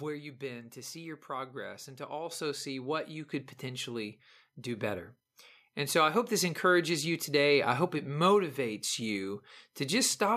where you've been to see your progress and to also see what you could potentially do better and so I hope this encourages you today. I hope it motivates you to just stop